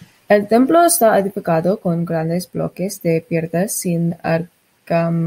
El templo está edificado con grandes bloques de piedra sin argamasa.